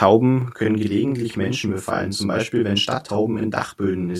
Tauben können gelegentlich Menschen befallen, zum Beispiel wenn Stadttauben in Dachböden